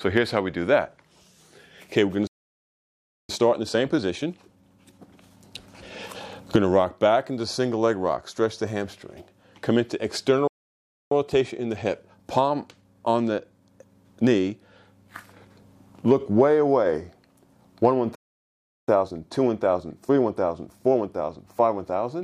So here's how we do that. Okay, we're going to start in the same position. We're going to rock back into single leg rock. Stretch the hamstring. Come into external rotation in the hip. Palm on the knee. Look way away 1 1000, 2 1000, 3 1000, 4 1000, 5 1000.